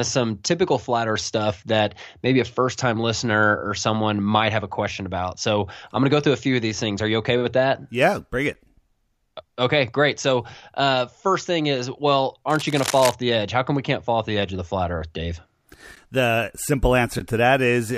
of some typical flat Earth stuff that maybe a first time listener or someone might have a question about. So I'm going to go through a few of these things. Are you okay with that? Yeah, bring it. Okay, great. So uh, first thing is, well, aren't you going to fall off the edge? How come we can't fall off the edge of the flat Earth, Dave? The simple answer to that is, you